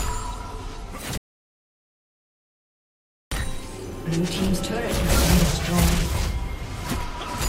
Blue Team's turret